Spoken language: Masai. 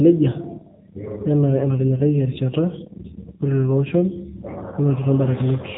nejia ,enaa enatinyikayie erishata, Ore lelo oshom nenotito mbarakinot.